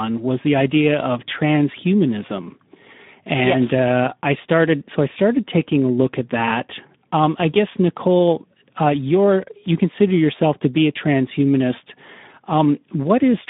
on, was the idea of transhumanism. And yes. uh, I started, so I started taking a look at that. Um, I guess, Nicole, uh, you're, you consider yourself to be a transhumanist. Um, what is